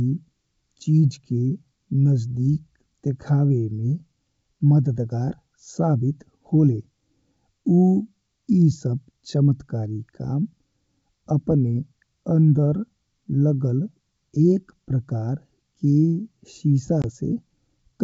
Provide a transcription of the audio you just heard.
चीज के नजदीक देखावे में मददगार साबित होले। ऊ ई सब चमत्कारी काम अपने अंदर लागल एक प्रकार के शीशा से